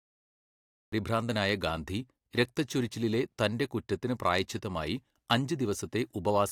പരിഭ്രാന്തനായ ഗാന്ധി രക്തച്ചൊരിച്ചിലിലെ തന്റെ കുറ്റത്തിന് പ്രായശ്ചിത്തമായി അഞ്ച് ദിവസത്തെ ഉപവാസം